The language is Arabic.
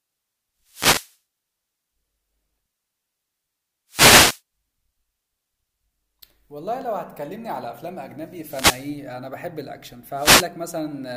والله لو هتكلمني على افلام اجنبي فانا ايه انا بحب الاكشن فهقول لك مثلا